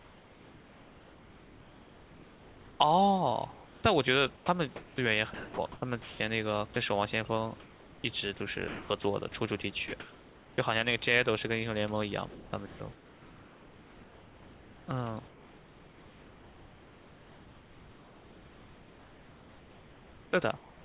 哦，但我觉得他们资源也很多，他们之前那个跟《守望先锋》一直都是合作的，出主题曲，就好像那个 j a d o 是跟英雄联盟一样嘛，他们就嗯，对的，